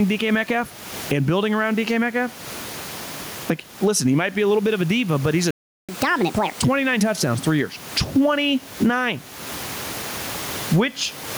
DK Metcalf and building around DK Metcalf? Like, listen, he might be a little bit of a diva, but he's a dominant player. 29 touchdowns, three years. 29. Which